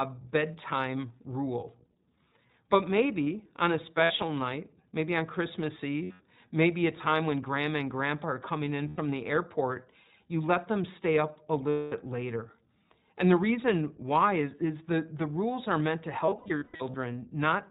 bedtime rule. But maybe on a special night, maybe on Christmas Eve, maybe a time when grandma and grandpa are coming in from the airport, you let them stay up a little bit later. And the reason why is, is the, the rules are meant to help your children, not